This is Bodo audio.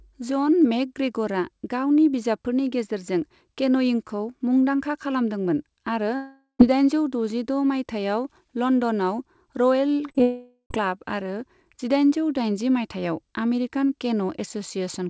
जन मेकग्रेग'रआ गावनि बिजाबफोरनि गेजेरजों केनयिंखौ मुंदांखा खालामदोंमोन आरो जिदाइनजौ द'जिद' मायथाइयाव लंदनाव रयेल केन' क्लाब आरो जिदाइनजौ दाइनजि मायथाइयाव आमेरिकान केन' एससिएशनखौ